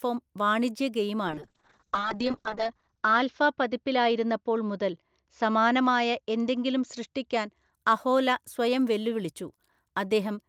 വാണിജ്യ ഗെയിമാണ്, ആദ്യം അത് ആൽഫ പതിപ്പിലായിരുന്നപ്പോൾ മുതൽ സമാനമായ എന്തെങ്കിലും സൃഷ്ടിക്കാൻ അഹോല സ്വയം വെല്ലുവിളിച്ചു, അദ്ദേഹം